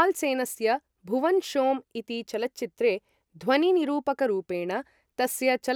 सेनस्य भुवन शोम् इति चलच्चित्रे ध्वनि निरूपकरूपेण तस्य